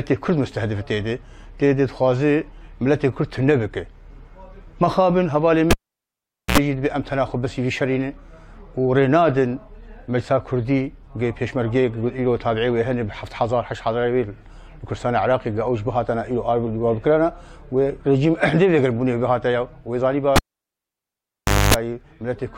کرد مستهدف تیده تیده خوازه ملت کرد تنبکه مخابن هبال پیدجید به امتنا خو بسی وی شرینه ورنادن مجلسها كردي جي بيشمرجي إلو تابعي وهن بحفت حضار حش حضار ويل كردستان عراقي جا بهات أنا إلو أرب دوار بكرنا ورجيم أحدب بني بهات يا ويزاني با حنكاي ملتي